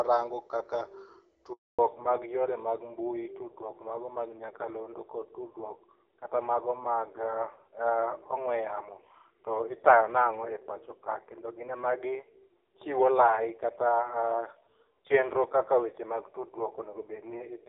marango kaka tudruok mag yore mag mbui, tudruok mago mag nyakalondo kod tudruok kata mago mag ong'we yamo to itayo nang'o e pachoka, kendo gin ema gichiwo lai kata chenro kaka weche mag tudruok onego obed ni